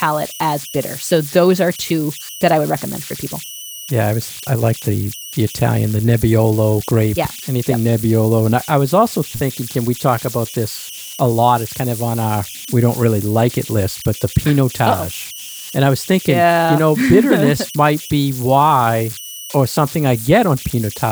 palate as bitter. So those are two that I would recommend for people. Yeah, I was I like the the Italian, the Nebbiolo grape, yeah. anything yep. Nebbiolo. And I, I, was also thinking, can we talk about this a lot? It's kind of on our we don't really like it list, but the Pinotage. And I was thinking, yeah. you know, bitterness might be why or something I get on Pinotage